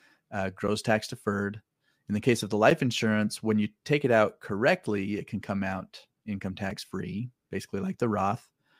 uh, grows tax deferred. In the case of the life insurance, when you take it out correctly, it can come out income tax free, basically like the Roth.